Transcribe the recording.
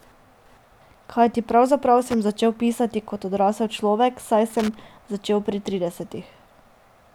Kajti pravzaprav sem začel pisati kot odrasel človek, saj sem začel pri tridesetih.